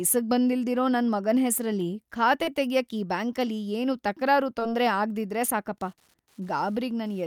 ವಯ್ಸಿಗ್‌ ಬಂದಿಲ್ದೆರೋ ನನ್ ಮಗನ್ ಹೆಸ್ರಲ್ಲಿ ಖಾತೆ ತೆಗ್ಯಕ್ಕೆ ಈ ಬ್ಯಾಂಕಲ್ಲಿ ಏನೂ ತಕರಾರು, ತೊಂದ್ರೆ ಆಗ್ದಿದ್ರೆ ಸಾಕಪ್ಪ! ಗಾಬ್ರಿಗ್‌ ನನ್ ಎದೆ